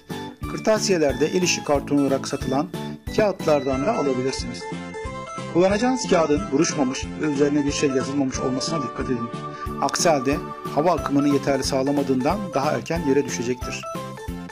Kırtasiyelerde el işi karton olarak satılan kağıtlardan da alabilirsiniz. Kullanacağınız kağıdın buruşmamış ve üzerine bir şey yazılmamış olmasına dikkat edin. Aksi halde hava akımını yeterli sağlamadığından daha erken yere düşecektir.